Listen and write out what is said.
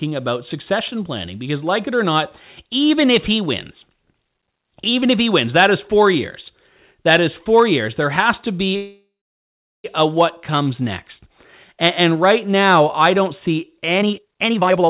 about succession planning. Because, like it or not, even if he wins, even if he wins, that is four years. That is four years. There has to be a what comes next. And, and right now, I don't see any any viable